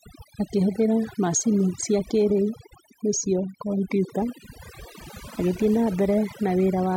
akĩhũthĩra macini cia kĩrĩu nĩcio kompyuta, agĩthiĩ nambere na wĩra